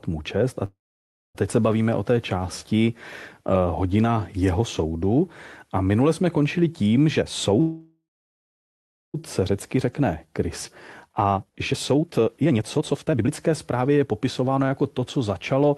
mu čest a teď se bavíme o té části eh, hodina jeho soudu a minule jsme končili tím, že soud se řecky řekne krisis a že soud je něco, co v té biblické zprávě je popisováno jako to, co začalo